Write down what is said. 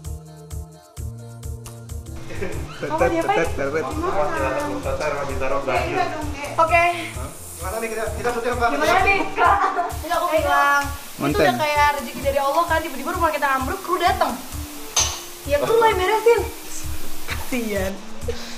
Apa dia apa? Oke. Gimana nih kita kita syuting apa? Gimana nih kak? Enggak aku bilang. Itu udah kayak rezeki dari Allah kan tiba-tiba rumah kita ambruk kru datang. Ya kru lah beresin. Kasian.